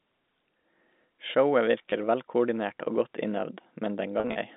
Showet virker velkoordinert og godt innøvd, men den gang ei.